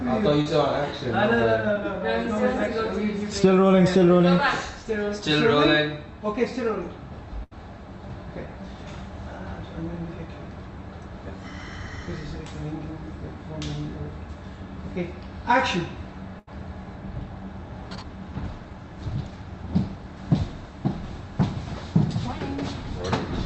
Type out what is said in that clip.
for I you. thought you said action. No, no, no, no. no. no, no action. Still rolling, still rolling. Still rolling. Still rolling. Okay, still rolling. Okay and then This is a from Okay, action.